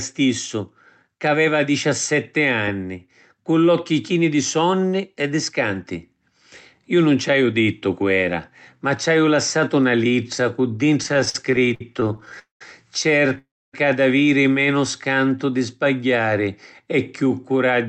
stissu ca aveva diciassettanni, cu l’occhi chini di sonni e di scanti. Ju nun ci aju dittu cu era, ma ci aju lassatu na littra cu dintra scrittu: “Cerca d’aviri menu scantu di sbagghiari e chiù curaggiu